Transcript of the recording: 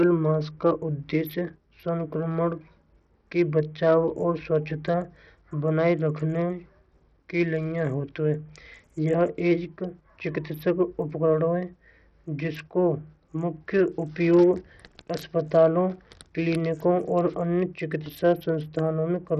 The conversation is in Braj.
मास का उद्देश्य संक्रमण की बचाओ और स्वच्छता बनाए रखने की लाइन होतों हां। चिकित्सक उपकरणों जिसको मुख्य उपचार अस्पताल, क्लिनिक, और अन्य चिकित्सा संस्थानों में करो,